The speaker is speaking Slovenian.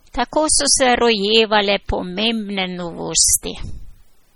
Tako so se rojevale pomembne novosti.